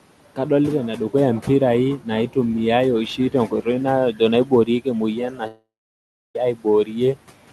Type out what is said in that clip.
kadolita ene dukuya impirai naitumiyai oshi tenkoitoi naiboorieki emoyian, aiboorie